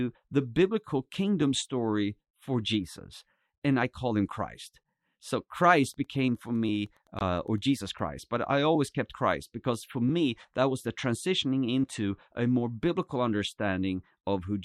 the biblical kingdom story for Jesus. And I call him Christ. So Christ became for me, uh, or Jesus Christ, but I always kept Christ because for me, that was the transitioning into a more biblical understanding of who